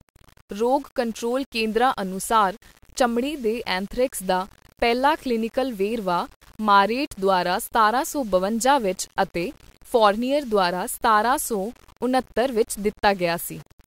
ਰੋਗ ਕੰਟਰੋਲ ਕੇਂਦਰਾਂ ਅਨੁਸਾਰ ਚਮੜੀ ਦੇ ਐਂਥਰੈਕਸ ਦਾ ਪਹਿਲਾ ਕਲੀਨਿਕਲ ਵੇਰਵਾ ਮਾਰੇਟ ਦੁਆਰਾ ਸਤਾਰਾਂ ਸੌ ਬਵੰਜਾ ਵਿੱਚ ਅਤੇ ਫੋਰਨੀਅਰ ਦੁਆਰਾ ਸਤਾਰਾਂ ਸੌ ਉਣੱਤਰ ਵਿੱਚ ਦਿੱਤਾ ਗਿਆ ਸੀ।